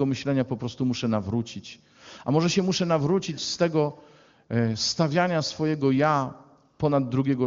myślenia po prostu muszę nawrócić. A może się muszę nawrócić z tego e, stawiania swojego ja ponad drugiego